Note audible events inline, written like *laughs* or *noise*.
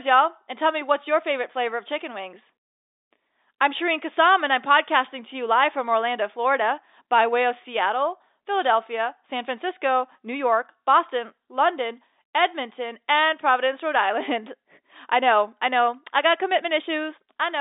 y'all, and tell me what's your favorite flavor of chicken wings. I'm Shireen Kassam, and I'm podcasting to you live from Orlando, Florida, by way of Seattle, Philadelphia, San Francisco, New York, Boston, London, Edmonton, and Providence, Rhode Island. *laughs* I know, I know, I got commitment issues. I